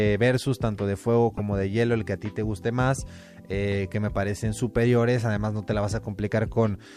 versus, tanto de fuego como de hielo, el que a ti te guste más. Eh, que me parecen superiores, además no te la vas a complicar con